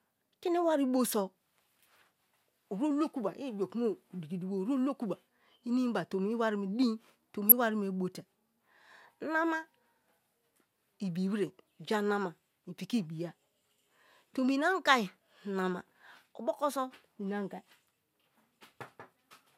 kini iwari bo so o dokula i ibiokuma odiki diki o dokuba inimiba tomi iwari mu din tomi iwari me bote, nama ibiwere ja nama i piki ibiya tomi na angai nama obu ko so